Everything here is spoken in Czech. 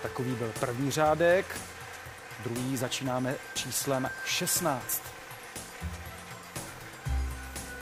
Takový byl první řádek, druhý začínáme číslem 16.